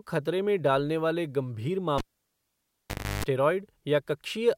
खतरे में डालने वाले गंभीर मामलों स्टेरॉयड या कक्षीय